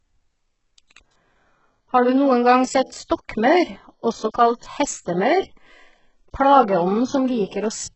Har du noen gang sett stokkmaur , også kalt hestemaur, plageånden som liker å